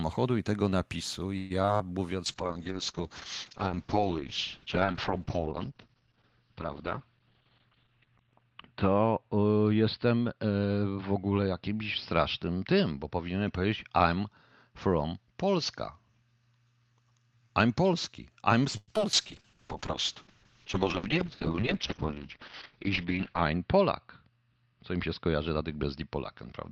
samochodu i tego napisu, ja mówiąc po angielsku I'm Polish, czy I'm from Poland, prawda? To y, jestem y, w ogóle jakimś strasznym tym, bo powinienem powiedzieć I'm from Polska. I'm polski, I'm z Polski po prostu. Czy może w, Niem w Niemczech powiedzieć Ich bin ein Polak. Co im się skojarzy Radek Brezli Polakem, prawda?